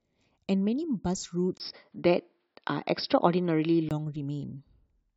and many bus routes that are extraordinarily long remain